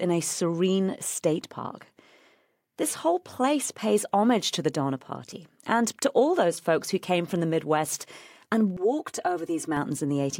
in a serene state park. This whole place pays homage to the Donner Party and to all those folks who came from the Midwest and walked over these mountains in the